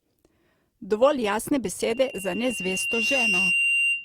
Dovolj jasne besede za nezvesto ženo!